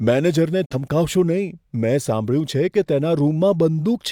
મેનેજરને ધમકાવશો નહીં. મેં સાંભળ્યું કે તેના રૂમમાં બંદૂક